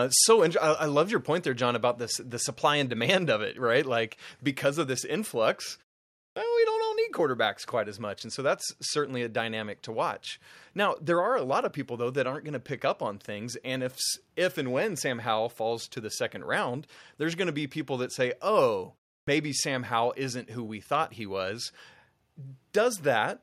so and I, I love your point there, John, about this the supply and demand of it, right? Like because of this influx, well, we don't all need quarterbacks quite as much. And so that's certainly a dynamic to watch. Now, there are a lot of people, though, that aren't going to pick up on things. And if, if and when Sam Howell falls to the second round, there's going to be people that say, oh, maybe Sam Howell isn't who we thought he was. Does that